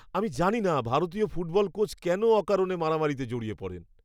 আমি জানি না ভারতীয় ফুটবল কোচ কেন অকারণে মারামারিতে জড়িয়ে পড়েন।